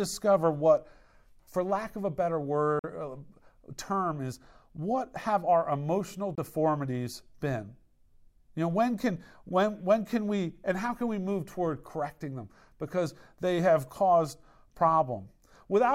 discover what, for lack of a better word, uh, term, is what have our emotional deformities been? You know, when can, when, when can we, and how can we move toward correcting them? Because they have caused problem. Without